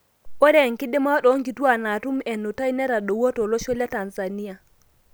Ore enkidimata onkituak natum enutai netadowuo tolosho le Tanzania.